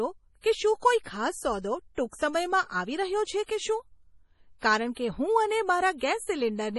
કે શું કોઈ ખાસ સોદો ટૂંક સમયમાં આવી રહ્યો છે કે શું. કારણ કે હું અને મારા ગેસ સિલિન્ડરને